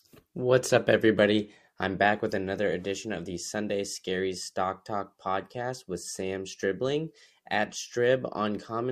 What's up, everybody? I'm back with another edition of the Sunday Scaries Stock Talk podcast with Sam Stribling at Strib on Common